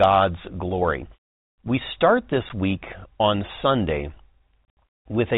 God's glory. We start this week on Sunday with